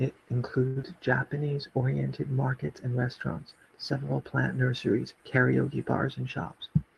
It includes Japanese-oriented markets and restaurants, several plant nurseries, karaoke bars and shops.